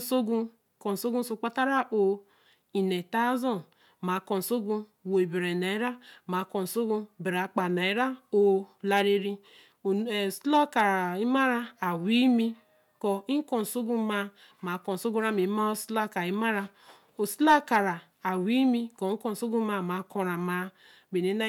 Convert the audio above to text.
nsogu. kɔ̃ nsogu so ka ra'o. innɛ thousand mma kɔ̃ nsogu wo bɛrɛ naira. mma kɔ̃ nsogu bɛrɛ kpa naira'oo lareri ɛɛ-oosilaka mima rã awii mi kɔ i-kɔɔ nsogu maa. mma kɔra maa. benu